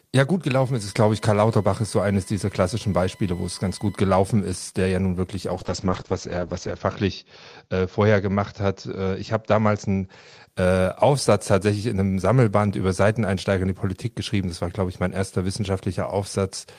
Ja, gut gelaufen ist es, glaube ich. Karl Lauterbach ist so eines dieser klassischen Beispiele, wo es ganz gut gelaufen ist, der ja nun wirklich auch das macht, was er, was er fachlich äh, vorher gemacht hat. Äh, ich habe damals einen äh, Aufsatz tatsächlich in einem Sammelband über Seiteneinsteiger in die Politik geschrieben. Das war, glaube ich, mein erster wissenschaftlicher Aufsatz,